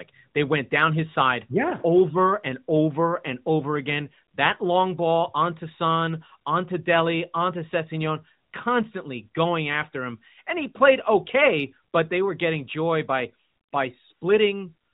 Like they went down his side, yeah, over and over and over again. That long ball onto Son, onto Dele, onto Sessegnon, constantly going after him, and he played okay, but they were getting joy by by splitting